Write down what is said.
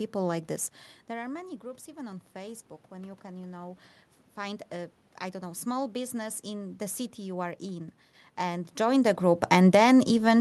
people like this. There are many groups, even on Facebook, when you can, you know, find a I don't know, small business in the city you are in and join the group and then even try